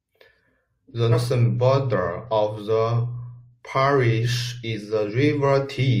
The northern border of the parish is the River